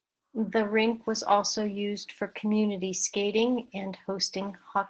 The rink was also used for community skating and hosting hockey